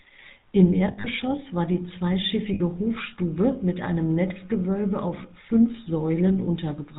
Im Erdgeschoss war die zweischiffige Hofstube mit einem Netzgewölbe auf fünf Säulen untergebracht.